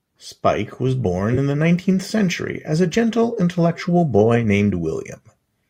Spike was born in the nineteenth century as a gentle, intellectual boy named William.